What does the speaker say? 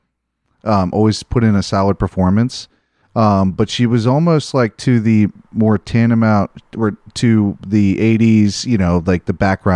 um, always put in a solid performance. Um, but she was almost like to the more tantamount or to the 80s, you know, like the background